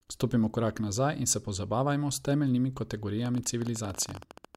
Stopimo korak nazaj in se pozabavajmo s temeljnimi kategorijami civilizacije.